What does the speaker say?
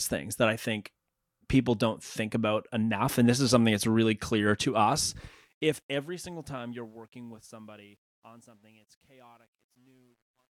things that I think people don't think about enough. And this is something that's really clear to us if every single time you're working with somebody on something, it's chaotic, it's new, you're constantly